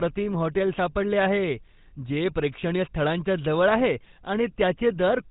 अप्रतिम हॉटेल सापडले आहे, जे प्रेक्षणीय स्थळांच्या जवळ आहे आणि त्याचे दर